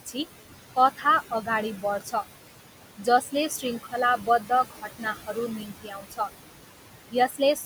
कथा अगाडि बढ्छ, जसले श्रृङ्खलाबद्ध घटनाहरू निम्त्याउँछ, यसले